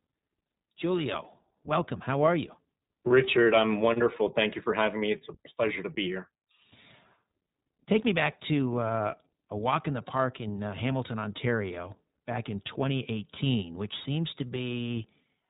Giulio, welcome. How are you? Richard, I'm wonderful. Thank you for having me. It's a pleasure to be here. Take me back to uh, a walk in the park in uh, Hamilton, Ontario, back in 2018, which seems to be,